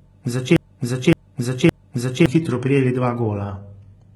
smo hitro prejeli dva gola.